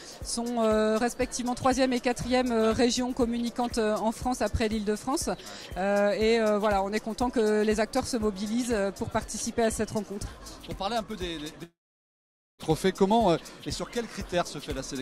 sont euh, respectivement troisième et quatrième région communicante en France après l'île de France. et voilà, on est content que les acteurs se mobilisent pour participer à cette rencontre. Pour parler un peu des, trophées, comment et sur quels critères se fait la